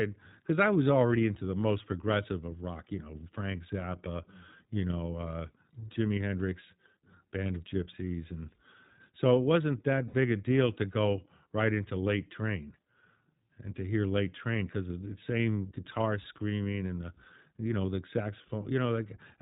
because i was already into the most progressive of rock you know frank zappa you know uh jimi hendrix band of gypsies and so it wasn't that big a deal to go right into Coltrane and to hear Coltrane because the same guitar screaming and the you know, the saxophone, you know, like,